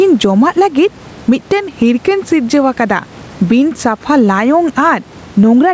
ᱡᱚᱢᱟᱜ ᱞᱟᱹᱜᱤᱫ ᱢᱤᱫᱴᱟᱝ ᱦᱤᱨᱠᱟᱹᱧ ᱥᱤᱨᱡᱟᱹᱣ ᱟᱠᱟᱫᱟ ᱼᱵᱤᱱᱼᱥᱟᱯᱷᱟ ᱞᱟᱭᱚᱝ ᱟᱨ ᱱᱚᱝᱨᱟ